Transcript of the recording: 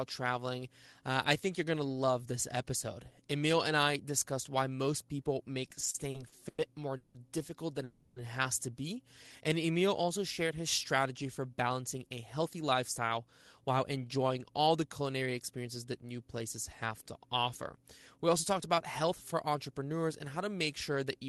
traveling, uh, I think you're going to love this episode. Emil and I discussed why most people make staying fit more difficult than it has to be, and Emil also shared his strategy for balancing a healthy lifestyle while enjoying all the culinary experiences that new places have to offer. We also talked about health for entrepreneurs and how to make sure that